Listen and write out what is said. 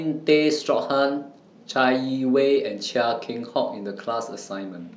Tay Straughan Chai Yee Wei and Chia Keng Hock in The class assignment